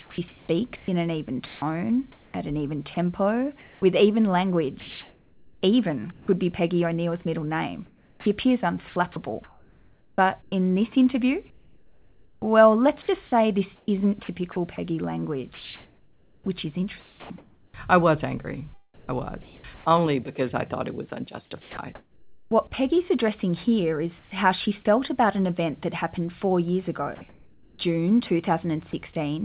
She speaks in an even tone, at an even tempo, with even language. Even could be Peggy O'Neal's middle name. She appears unflappable. But in this interview, well, let's just say this isn't typical Peggy language, which is interesting. I was angry. I was. Only because I thought it was unjustified. What Peggy's addressing here is how she felt about an event that happened four years ago, June 2016,